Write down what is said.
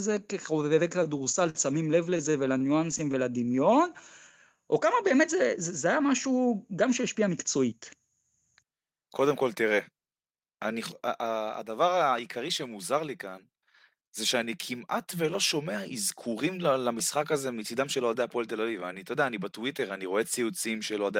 זה כחובבי כדורסל, שמים לב לזה ולניואנסים ולדמיון, או כמה באמת זה, זה, זה היה משהו גם שהשפיע מקצועית? קודם כל, תראה, אני, הדבר העיקרי שמוזר לי כאן, זה שאני כמעט ולא שומע אזכורים למשחק הזה מצידם של אוהדי הפועל תל אביב. אני, אתה יודע, אני בטוויטר, אני רואה ציוצים של אוהדי